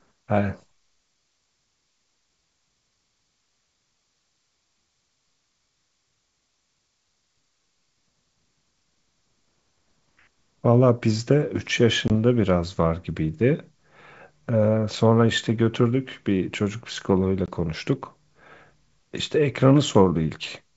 he. Valla bizde 3 yaşında biraz var gibiydi. Ee, sonra işte götürdük bir çocuk psikoloğuyla konuştuk. İşte ekranı sordu ilk.